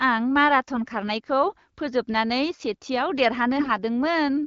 आं माराथन खारनायखौ फोजोबनानै सेथिआव देरहानो हादोंमोन।